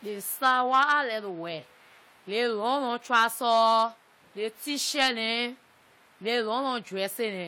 Dey style wher I like to wear, dey long long trousers, dey t- shirt dem, dey long long dresses dem.